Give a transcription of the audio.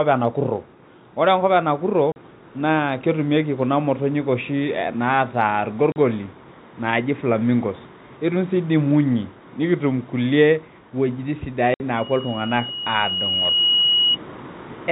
e Nakurho, ore enkop e Nakurho ketumieki kuna motonyik oshi naata irgorgoli naaji flamingo etum sii dii imunyi nikitum kulie wuejitin sidain naapuo iltunganak aadol